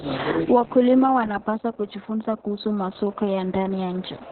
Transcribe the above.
Wakulima wanapaswa kujifunza kuhusu masoko ya ndani na ya nje.